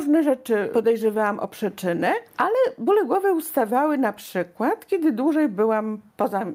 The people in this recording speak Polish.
różne rzeczy podejrzewałam o przyczynę, ale bóle głowy ustawały na przykład, kiedy dłużej byłam poza,